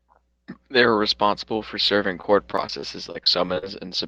They are responsible for serving court processes like summonses and